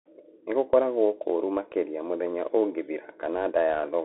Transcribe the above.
Nĩ gũkoragwo kũru makĩria mũthenya ũngĩthira kana nda yathonga.